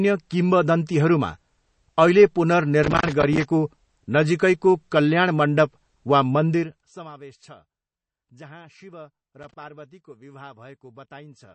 अन्य किंवदन्तीहरूमा अहिले पुनर्निर्माण गरिएको नजिकैको कल्याणमन्डप वा मन्दिर समावेश छ, जहाँ शिव र पार्वतीको विवाह भएको बताइन्छ।